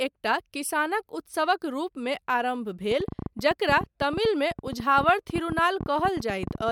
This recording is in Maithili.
एकटा किसानक उत्सवक रूपमे आरम्भ भेल, जकरा तमिलमे उझावर थिरुनाल कहल जाइत